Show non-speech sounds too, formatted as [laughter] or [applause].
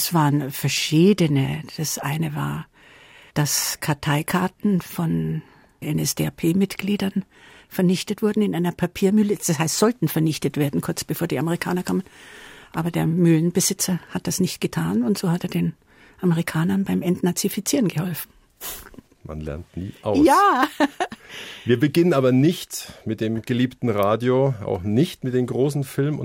Das waren verschiedene. Das eine war, dass Karteikarten von NSDAP-Mitgliedern vernichtet wurden in einer Papiermühle. Das heißt, sollten vernichtet werden, kurz bevor die Amerikaner kamen. Aber der Mühlenbesitzer hat das nicht getan und so hat er den Amerikanern beim Entnazifizieren geholfen. Man lernt nie aus. Ja. [laughs] Wir beginnen aber nicht mit dem geliebten Radio, auch nicht mit den großen Film- und